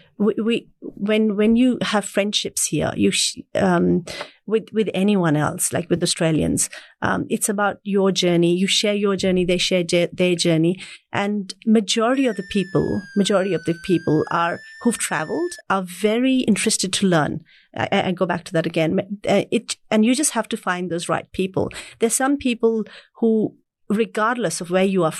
we, we when when you have friendships here, you sh- um, with with anyone else, like with Australians, um, it's about your journey. You share your journey, they share j- their journey, and majority of the people, majority of the people are who've travelled are very interested to learn. I, I, go back to that again. Uh, it and you just have to find those right people. There's some people who regardless of where you are